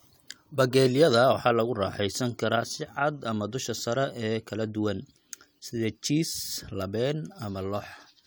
Bagelyada waxaa lagu raaxaysan karaa si cad ama dusha sare oo kala duwan, sida jiis labeen ama lox.